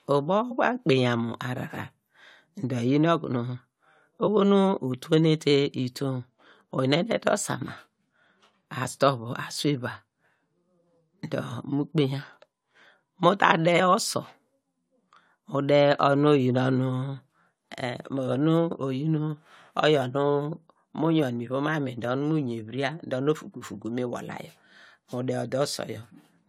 Ubo uva kpeinyam ahrar, dor iyin okunu oho nu utone te itonw, uyinene te osoma asu tovu asu- iva dor mu kpeinya mu ta de osor mu de onu oyin onu, eh onu oyin iyor nu mu yon mi vom amene dor mi yenvipa dor nu ofuku fuku mi wola yor mie de ode ufor yor